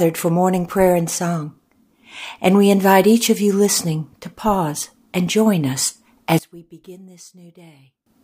for morning prayer and song. And we invite each of you listening to pause and join us as we begin this new day,